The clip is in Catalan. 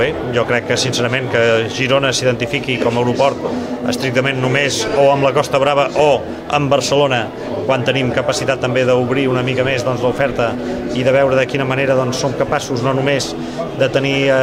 bé. Jo crec que, sincerament, que Girona s'identifiqui com a aeroport estrictament només o amb la Costa Brava o amb Barcelona quan tenim capacitat també d'obrir una mica més doncs, l'oferta i de veure de quina manera doncs, som capaços no només de tenir eh,